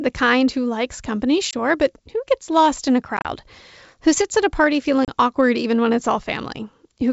the kind who likes company, sure, but who gets lost in a crowd, who sits at a party feeling awkward even when it's all family, who